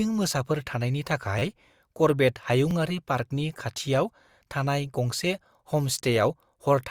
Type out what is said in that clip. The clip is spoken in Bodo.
मोसाफोर थानायनि थाखाय कर्बेट हायुंआरि पार्कनि खाथियाव थानाय गंसे ह'मस्टेयाव हर